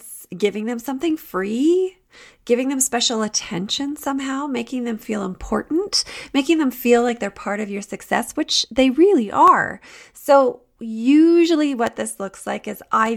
giving them something free, giving them special attention somehow, making them feel important, making them feel like they're part of your success, which they really are. So, usually what this looks like is either